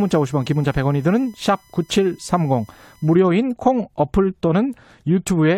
문자 50원, 긴 문자 100원이 드는 샵 9730 무료인 콩 어플 또는 유튜브에